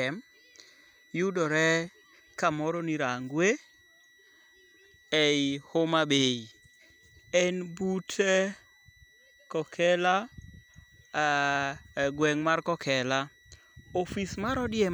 yudore kamoro ni Rangwe ei Homabay. En but Kokela,e gweng' mar Kokela. Ofis mar ODM